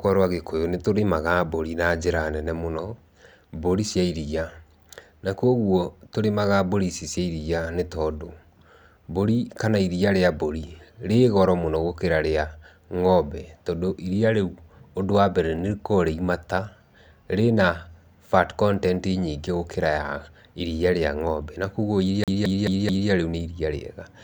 rwa gĩkũyũ nĩ tũrĩmaga mbũri na njĩra nene mũno, mbũri cia iria, na kwoguo tũrĩmaga mbũri ici cia iria nĩ tondũ, mbũri kana iria rĩa mbũri rĩ goro mũno gũkĩra rĩa ng'ombe, tondũ iria rĩu ũndũ wa mbere nĩ rĩkoragwo rĩ imata, rĩna fat content gũkĩra ya iria rĩa ng'ombe, na kwoguo iria rĩu nĩ iria rĩega